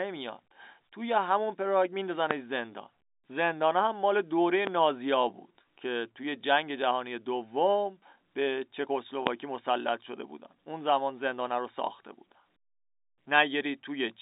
نمیاد توی همون پراگ میندازنش زندان زندان هم مال دوره نازیا بود که توی جنگ جهانی دوم به چکسلواکی مسلط شده بودن اون زمان زندانه رو ساخته بودن نگیرید توی